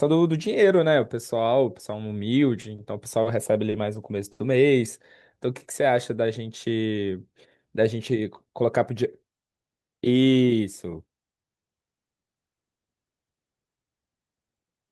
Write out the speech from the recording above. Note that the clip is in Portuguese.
do, do dinheiro, né? O pessoal, o pessoal humilde, então o pessoal recebe ali mais no começo do mês. Então o que que você acha da gente da gente colocar pro dia... Isso,